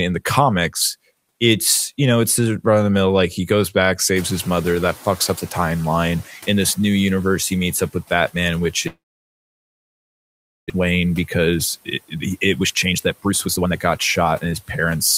in the comics, it's you know it's run of the mill like he goes back, saves his mother, that fucks up the timeline. In this new universe, he meets up with Batman, which Wayne because it, it, was changed that Bruce was the one that got shot and his parents